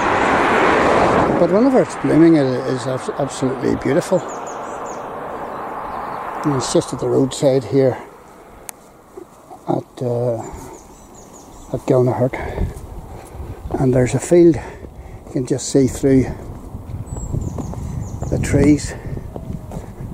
But whenever it's blooming, it is absolutely beautiful. And it's just at the roadside here at uh, at Gilnahirk, and there's a field you can just see through the trees.